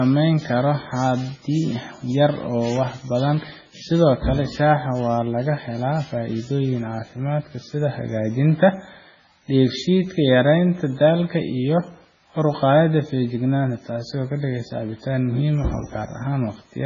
Kara hadii yaar wax badhan sidhokale shaaha walagahela faidhoyin cafimaad sidha hagajinta deef shidka yareynta dalka iyo kor uqadhida fejignanta taaso kadigeysa cabitaan muhim oo gaar ahaan waqtiyadha